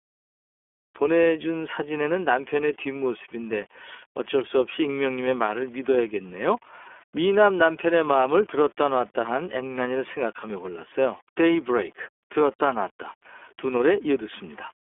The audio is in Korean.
보내준 사진에는 남편의 뒷모습인데 어쩔 수 없이 익명님의 말을 믿어야겠네요. 미남 남편의 마음을 들었다 놨다 한앵란이를 생각하며 골랐어요. 데이브레이크 들었다 놨다 두 노래 이어듣습니다.